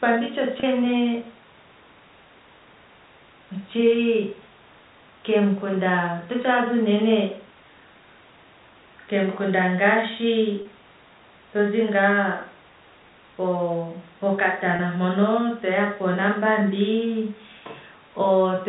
tsho tshene otshili kem'kunda, oto tshaadha uunene kem'kunda ngaashi tozi ngaa uunene pokatana mpono, toya ponambambi,